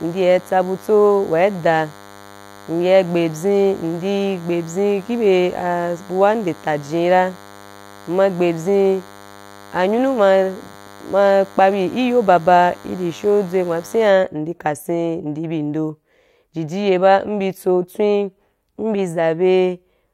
indi ya tsa bu tso wa ki da ndí ya gba pyín ndi gba pyín kí be ah abu wa nde ta jen ra mma gba a pyin anyunu ma kpa bi yo baba i ri ashow dzunghapyaa ndi kasen i be ndo jiji ye ba mbi tso tswen mbi zabya